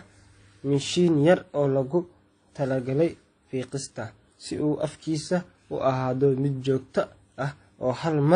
ama mashiin yar oo loogu talagalay fiiqista, si uu afkiisu u ahaado mid joogto ah oo halmar